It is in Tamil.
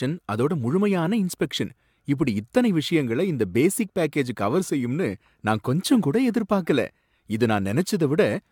அதோட முழுமையான இன்ஸ்பெக்ஷன் இப்பிடி இத்தனை விஷயங்களை இந்த பேசிக் பேக்கேஜ் கவர் செய்யும்னு நான் கொஞ்சங்கூட எதிர்பார்க்கல. இது நான் நனைச்சத விட